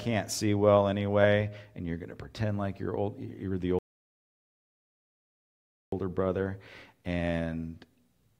can't see well anyway, and you're going to pretend like you're old, you're the older brother, and